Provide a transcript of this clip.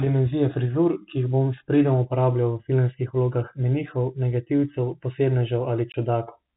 dimenzije frizur, ki jih bom s pridom uporabljal v filmskih vlogah menihov, negativcev, posebnežev ali čudakov!